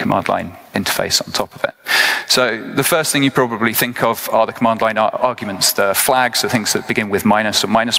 command line interface on top of it. So the first thing you probably think of are the command line ar arguments, the flags, the things that begin with minus or minus